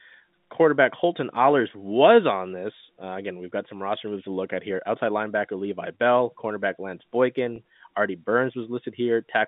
quarterback Holton Ahlers was on this. Uh, again, we've got some roster moves to look at here. Outside linebacker Levi Bell, cornerback Lance Boykin, Artie Burns was listed here, tackle